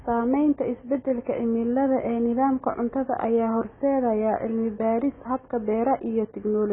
Saamaynta isbeddelka cimilada ee nidaamka cuntada ayaa horseedaya cilmi-baarista hababka beeraha iyo teknoolojiyadda